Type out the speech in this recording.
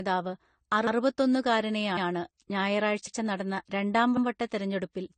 നേതാവ് അറുപത്തൊന്നുകാരനേയാണ് ഞായറാഴ്ച നടന്ന രണ്ടാം വട്ട തെരഞ്ഞെടുപ്പിൽ